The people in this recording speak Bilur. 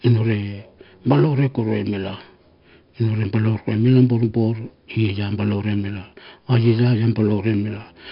inunure balaure kurue mila nunure balaure mila borbor i ya balaure mila a yiya ya balaure mila